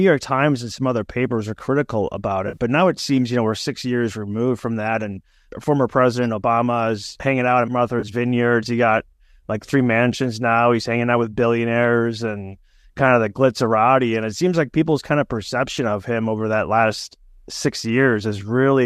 York Times and some other papers are critical about it. But now it seems, you know, we're six years removed from that. And former President Obama is hanging out at Martha's Vineyards. He got like three mansions now. He's hanging out with billionaires and kind of the glitz and it seems like people's kind of perception of him over that last six years has really